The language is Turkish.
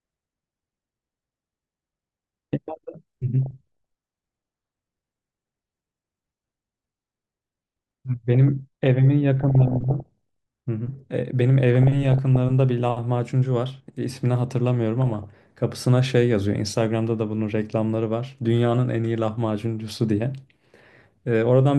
Hı hı. Benim evimin yakınlarında Hı hı. E, benim evimin yakınlarında bir lahmacuncu var. İsmini hatırlamıyorum ama kapısına şey yazıyor. Instagram'da da bunun reklamları var. Dünyanın en iyi lahmacuncusu diye. Ee, oradan